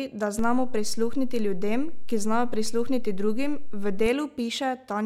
da znamo prisluhniti ljudem, ki znajo prisluhniti drugim, v Delu piše